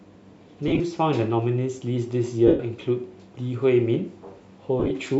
names found in the nominees' list this year include Lee Huei Min Hoey Choo